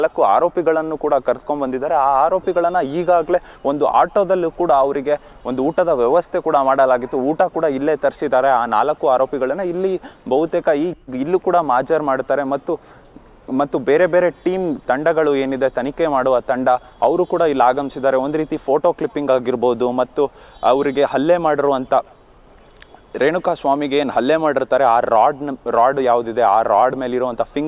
ನಾಲ್ಕು ಆರೋಪಿಗಳನ್ನು ಕೂಡ ಕರ್ಕೊಂಡ್ ಬಂದಿದ್ದಾರೆ ಆ ಆರೋಪಿಗಳನ್ನ ಈಗಾಗಲೇ ಒಂದು ಆಟೋದಲ್ಲೂ ಕೂಡ ಅವರಿಗೆ ಒಂದು ಊಟದ ವ್ಯವಸ್ಥೆ ಕೂಡ ಮಾಡಲಾಗಿತ್ತು ಊಟ ಕೂಡ ಇಲ್ಲೇ ತರಿಸಿದ್ದಾರೆ ಆ ನಾಲ್ಕು ಆರೋಪಿಗಳನ್ನು ಇಲ್ಲಿ ಬಹುತೇಕ ಈ ಇಲ್ಲೂ ಕೂಡ ಮಾಜರ್ ಮಾಡ್ತಾರೆ ಮತ್ತು ಮತ್ತು ಬೇರೆ ಬೇರೆ ಟೀಮ್ ತಂಡಗಳು ಏನಿದೆ ತನಿಖೆ ಮಾಡುವ ತಂಡ ಅವರು ಕೂಡ ಇಲ್ಲಿ ಆಗಮಿಸಿದ್ದಾರೆ ಒಂದು ರೀತಿ ಫೋಟೋ ಕ್ಲಿಪ್ಪಿಂಗ್ ಆಗಿರ್ಬೋದು ಮತ್ತು ಅವರಿಗೆ ಹಲ್ಲೆ ಮಾಡಿರುವಂಥ ರೇಣುಕಾ ಸ್ವಾಮಿಗೆ ಏನು ಹಲ್ಲೆ ಮಾಡಿರ್ತಾರೆ ಆ ರಾಡ್ನ ರಾಡ್ ಯಾವುದಿದೆ ಆ ರಾಡ್ ಮೇಲಿರುವಂಥ